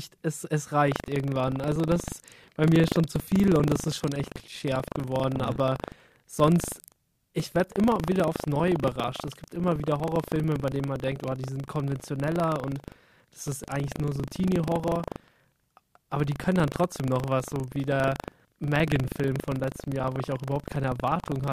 es, es reicht irgendwann. Also das ist bei mir schon zu viel und das ist schon echt klischeehaft geworden. Mhm. Aber sonst, ich werde immer wieder aufs Neue überrascht. Es gibt immer wieder Horrorfilme, bei denen man denkt, oh, die sind konventioneller und das ist eigentlich nur so Teenie-Horror. Aber die können dann trotzdem noch was, so wie der Megan-Film von letztem Jahr, wo ich auch überhaupt keine Erwartung hatte.